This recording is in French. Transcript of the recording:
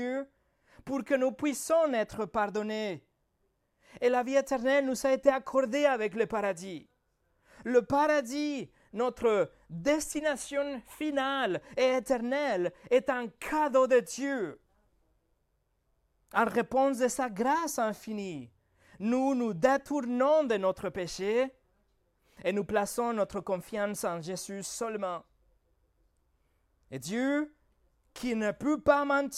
Dieu pour que nous puissions être pardonnés. Et la vie éternelle nous a été accordée avec le paradis. Le paradis notre destination finale et éternelle est un cadeau de Dieu. En réponse de sa grâce infinie, nous nous détournons de notre péché et nous plaçons notre confiance en Jésus seulement. Et Dieu, qui ne peut pas